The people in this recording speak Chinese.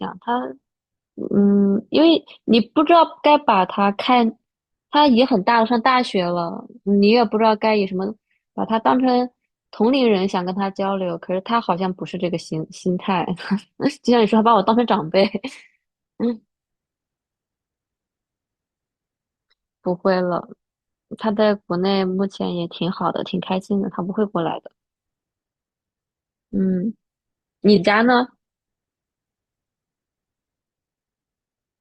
讲。他嗯，因为你不知道该把他看，他也很大了，上大学了，你也不知道该以什么把他当成同龄人想跟他交流，可是他好像不是这个心心态，就像你说，他把我当成长辈。不会了，他在国内目前也挺好的，挺开心的，他不会过来的。嗯，你家呢？